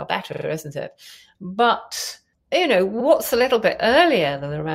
better, isn't it? But, you know, what's a little bit earlier than the